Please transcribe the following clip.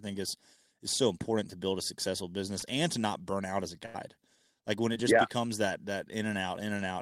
think is is so important to build a successful business and to not burn out as a guide. Like when it just yeah. becomes that that in and out, in and out,